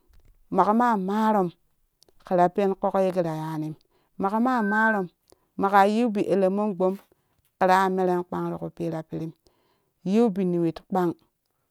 makema marom keragen kogho ye kera yanim makema marom maka yiu bi ele mon gbom kera ya meren kpan tiku pira ta pirim yiu bi niwit kpan